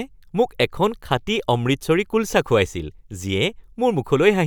মোক এখন খাঁটি অমৃতসৰী কুলচা খোৱাইছিল যিয়ে মোৰ মুখলৈ